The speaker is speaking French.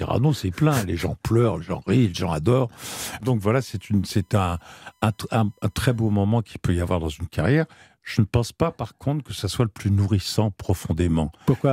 Cyrano, c'est plein. Les gens pleurent, les gens rient, les gens adorent. Donc voilà, c'est, une, c'est un, un, très beau moment qu'il peut y avoir dans une carrière. Je ne pense pas, par contre, que ça soit le plus nourrissant profondément. Pourquoi